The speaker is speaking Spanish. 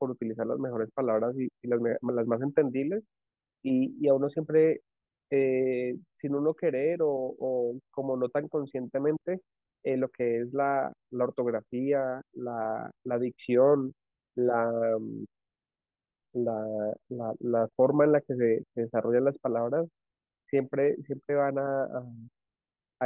por utilizar las mejores palabras y, y las, me- las más entendibles y, y a uno siempre, eh, sin uno querer o, o como no tan conscientemente, eh, lo que es la, la ortografía, la, la dicción, la, la, la- la forma en la que se, se desarrollan las palabras siempre, siempre van a, a